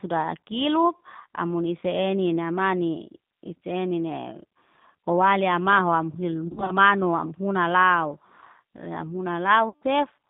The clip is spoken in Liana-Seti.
suda kilup. Am un ese enin namani ise nine. Hoaliya amahua am hil nua manu, am huna lau. Am huna lau sef,